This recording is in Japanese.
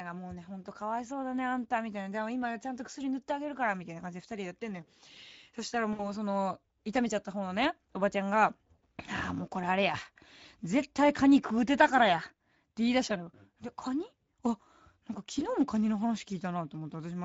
ゃんが「もうねほんとかわいそうだねあんた」みたいな「でも今ちゃんと薬塗ってあげるから」みたいな感じで2人でやってんのよそしたらもうその痛めちゃった方のねおばちゃんが「ああもうこれあれや絶対カニ食うてたからや」って言い出したのでカニあなんか昨日もカニの話聞いたなと思って私ま